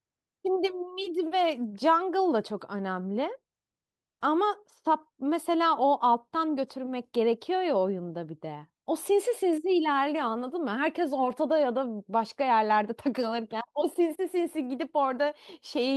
Şimdi mid ve jungle da çok önemli. Ama sap mesela o alttan götürmek gerekiyor ya oyunda bir de. O sinsi sinsi ilerliyor anladın mı? Herkes ortada ya da başka yerlerde takılırken o sinsi sinsi gidip orada şeyi